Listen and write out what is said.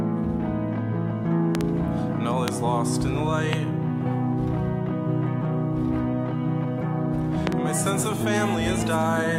And all is lost in the light. And my sense of family has died.